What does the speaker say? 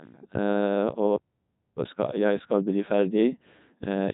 Og ska jeg skal bli ferdig